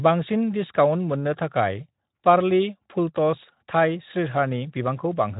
बांसिन डिसकाउन्ट मोन्नो थाखाय पारलि फुलट'स थाइ स्रिरचहानि बिबांखौ बांहो।